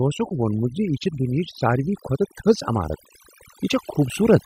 اوسکھ ووٚنمت ز یہ چھےٚ دنیاہٕچ ساروٕے کھوتہٕ تھٔز عمارت۔ یہ چھےٚ خوبصورت!